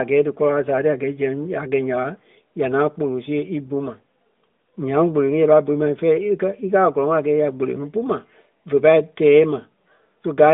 a gɛɛ dí kɔlɔ a sàa ti a gɛɛ zɛŋ ya gɛ́ nya ɓa, ya ŋaŋ kpolo siɣe í bu ma. Nyaŋ gboloi ŋí ya pâi bui ma fɛ̂ɛ í kɛ̀ í káa a gɔ́lɔŋɔɔ a gɛɛ ya gboloi ŋí pu ma fé pai tɛɛ ma. Gáa